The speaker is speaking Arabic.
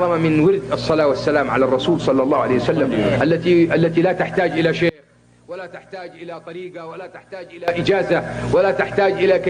من ورد الصلاة والسلام على الرسول صلى الله عليه وسلم التي التي لا تحتاج إلى شيخ ولا تحتاج إلى طريقة ولا تحتاج إلى إجازة ولا تحتاج إلى